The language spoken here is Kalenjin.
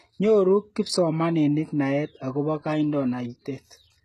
Nyoru kipsomaninik naet akopo kandoinatet.